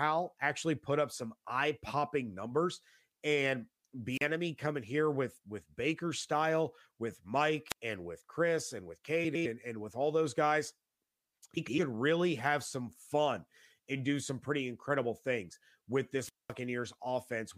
Howell actually put up some eye popping numbers. And Bieniemy coming here with with Baker style, with Mike and with Chris and with Cade and, and with all those guys, he could really have some fun and do some pretty incredible things with this Buccaneers offense